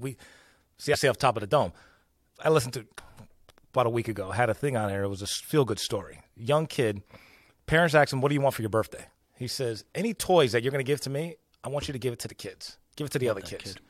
we See, just say off top of the dome. I listened to about a week ago. had a thing on there. It was a feel good story. Young kid, parents ask him, "What do you want for your birthday?" He says, "Any toys that you're gonna give to me, I want you to give it to the kids. Give it to the other kids." Kid.